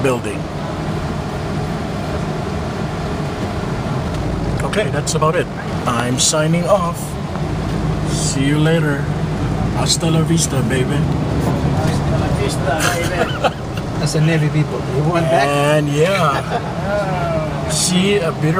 building. Okay, that's about it. I'm signing off. See you later. Hasta la vista, baby. Hasta la vista, baby. That's the Navy people. You want back? And yeah. See a beautiful